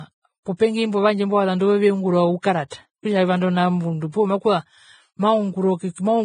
popengi imbo vandje imbo vazandu veungura oukarata okutja euva ndo nao opuwo makuza maungura